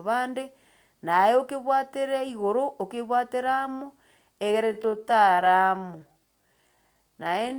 bande naye okebwatere igoro okebwatera amo egere totare amo. Naende